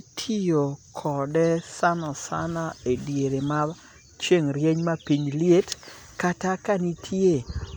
Itiyo kode sana sana e diere ma chieng' rieny mapiny liet kata ka nitie